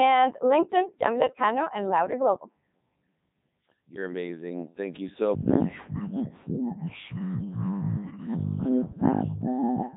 And LinkedIn, Yamilette Cano, and Louder Global. You're amazing. Thank you so much. We look forward to seeing you in November,